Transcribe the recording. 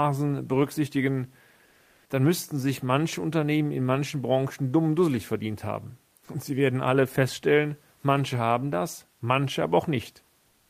berücksichtigen, dann müssten sich manche Unternehmen in manchen Branchen dumm dusselig verdient haben. Und Sie werden alle feststellen, manche haben das, manche aber auch nicht.